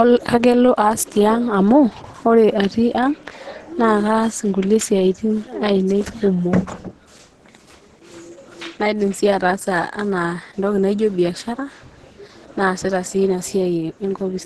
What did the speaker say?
Kagelu aas tiang amu ore atii ang naa kaas nkulie siatini ainiei kumok naa kaidim sii ataasa anaa entoki naijo biashara naasita sii inasiaai enkopis